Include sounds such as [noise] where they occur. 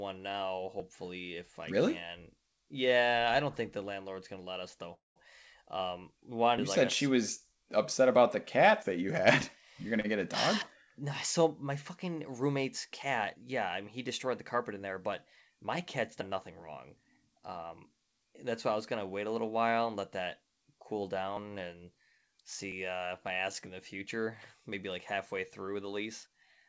one now, hopefully if I really? can. Yeah, I don't think the landlord's going to let us though. Um wanted You like said a... she was upset about the cats that you had. [laughs] You're going to get a dog? [sighs] no, so my fucking roommate's cat, yeah, I mean he destroyed the carpet in there, but my cat's done nothing wrong. Um that's why I was going to wait a little while and let that cool down and see uh, if I ask in the future, maybe like halfway through the lease.